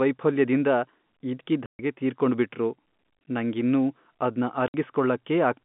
ವೈಫಲ್ಯದಿಂದ ಇದ್ಕಿದ್ಹಾಗೆ ತೀರ್ಕೊಂಡ್ಬಿಟ್ರು.. ನಂಗಿನ್ನೂ ಅದ್ನ ಅರ್ಗಿಸ್ಕೊಳಕ್ಕೇ